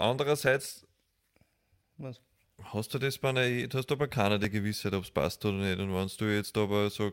andererseits, was? hast du das bei einer, e- hast aber keiner die Gewissheit, ob es passt oder nicht. Und wenn du jetzt aber sagst,